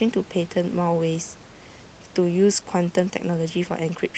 to patent more ways to use quantum technology for encryption